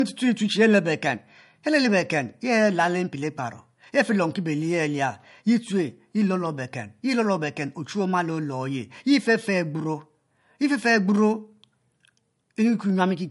tue yue lue tue tue liba che le ale bekan, he ale le bekan le alal le mpi akpano le afilonki be le alia ye tue yelolo beken ochuwue oma lo lo ye, ye fefe agburo ye fe fe agburo youo nyuam ekiki